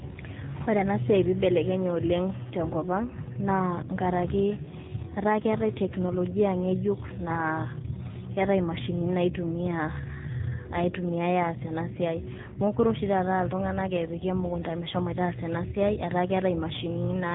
Ore ena siai piibelekeny'e oleng' tenkop ang' naa nkaraki ketaa keetai tekinolojia ng'ejuk naa keetai imashinini naaitumia, naaitumiyai aas ena siai, meekure oshi taata aa iltung'anak epiki emukunda meshomoita aas ena siaai etaa keetai imashinini